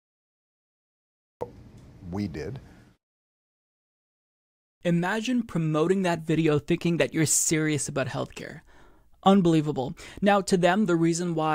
what we did. Imagine promoting that video thinking that you're serious about healthcare. Unbelievable. Now, to them, the reason why